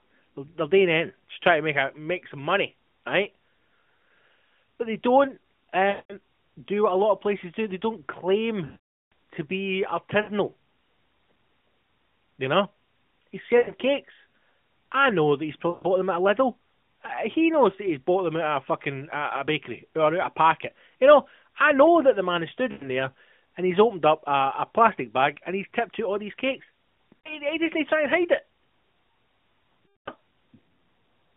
They'll, they'll do anything. Just try to make out make some money, right? But they don't um, do what a lot of places do. They don't claim to be artisanal. You know, he's selling cakes. I know that he's probably bought them at a Lidl. Uh, he knows that he's bought them out of a fucking a bakery or out of a packet. You know, I know that the man has stood there and he's opened up a, a plastic bag and he's tipped out all these cakes, but he doesn't try and hide it.